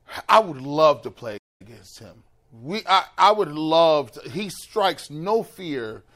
I would love to play against him. We, I, I would love. To, he strikes no fear